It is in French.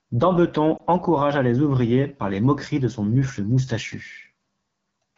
Dambeton encouragea les ouvriers par les moqueries de son mufle moustachu.